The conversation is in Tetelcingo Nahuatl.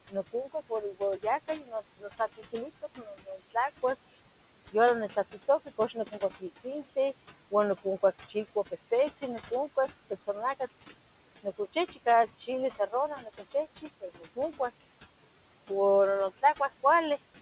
niconcuah u ya ca nitlatequilihtoc. non untlacuac yonitlatutucac oxnoconcua yitzintli. uan nocuoncua chilcuapehtetzen, nocincuac petzonzcatl. noconchihchi ica chile serruno, cicunchihchi pero. niconcuac, puro non tlacuah cuali,